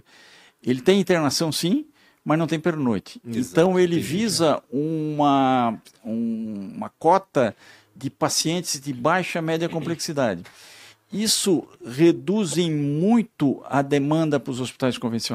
Ele tem internação, sim, mas não tem pernoite. Exato, então ele visa uma, um, uma cota de pacientes de baixa média uhum. complexidade. Isso reduz em muito a demanda para os hospitais convencionais.